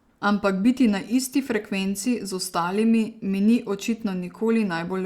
Ampak biti na isti frekvenci z ostalimi mi ni očitno nikoli najbolj